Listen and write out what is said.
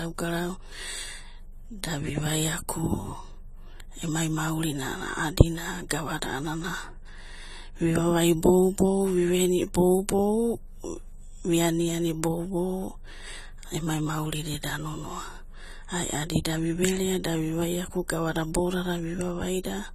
garau'garau da vi'vaiaku, emai maurina, ai a'adina. Gavada a'anana ai a'adina, vi'vavai boubou vi'veni boubou, vi'ani'ani boubou, emai maurida eda nonoai. Aeadi da viverea da vi'vaiakau gavada boudada vi vavaida